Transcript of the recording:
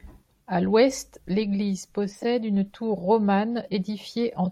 À l'ouest, l'église possède une tour romane édifiée en